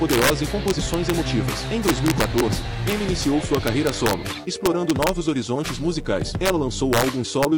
poderosa e composições emotivas. Em 2014, Amy iniciou sua carreira solo, explorando novos horizontes musicais. Ela lançou álbuns solo e